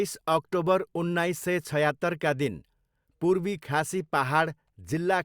October उन्नाइस सय छयात्तरका दिन पूर्वी खासी पाहाड जिल्ला